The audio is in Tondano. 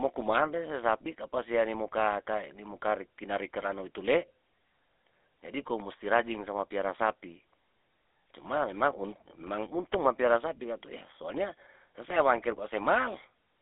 demokumaan iana sapi apasiani moka kai nimuka kai dimuka kinarik kinarik keranou tule' jadi komusti rajing sama piara sapi cuma memang meang untung mapiara sapi katu ya soalnya sesewang ker kwa masemang.